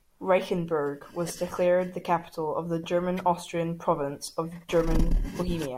Reichenberg was declared the capital of the German-Austrian province of German Bohemia.